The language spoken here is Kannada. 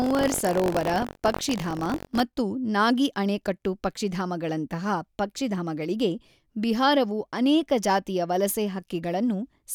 ಕಂವರ್ ಸರೋವರ ಪಕ್ಷಿಧಾಮ ಮತ್ತು ನಾಗಿ ಅಣೆಕಟ್ಟು ಪಕ್ಷಿಧಾಮಗಳಂತಹ ಪಕ್ಷಿಧಾಮಗಳಿಗೆ ಬಿಹಾರವು ಅನೇಕ ಜಾತಿಯ ವಲಸೆ ಹಕ್ಕಿಗಳನ್ನು